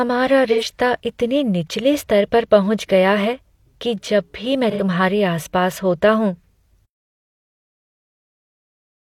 हमारा रिश्ता इतने निचले स्तर पर पहुंच गया है कि जब भी मैं तुम्हारे आसपास होता हूं, तो मेरा मूड ही खराब हो जाता